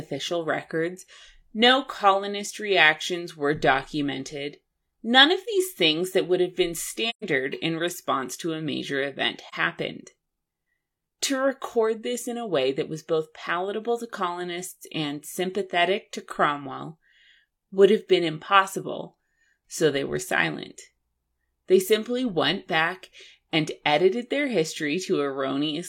official records. No colonist reactions were documented. None of these things that would have been standard in response to a major event happened to record this in a way that was both palatable to colonists and sympathetic to Cromwell would have been impossible, so they were silent. They simply went back and edited their history to erroneously